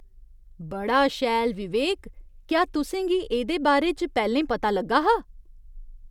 बड़ा शैल, विवेक! क्या तुसें गी एह्दे बारे च पैह्‌लें पता लग्गा हा?